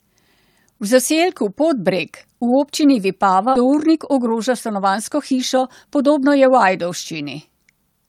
V zaselku Podbreg v občini Vipava hudournik ogroža stanovanjsko hišo, podobno je v Ajdovščini.